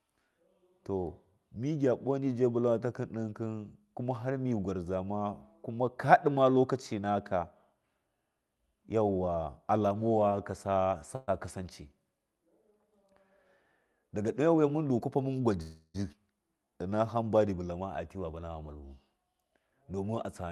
to mi gyaɓoni ja bulama takɨ ɗigɨkɨn har mi gwarzama kuma ka ɗima lokaci nakaka yauwa alamu wakaka sa kasance daga ɗamewaga munda kwafa mun gwadi ina hamba dɨ bulama ati babana malva domin tsa